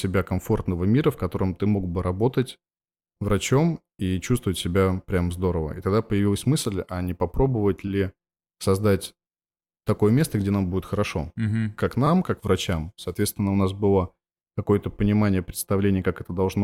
себя комфортного мира, в котором ты мог бы работать врачом и чувствовать себя прям здорово. И тогда появилась мысль, а не попробовать ли создать такое место, где нам будет хорошо. Угу. Как нам, как врачам. Соответственно, у нас было какое-то понимание, представление, как это должно